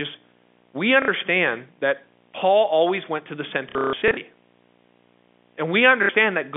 just we understand that Paul always went to the center of a city. And we understand that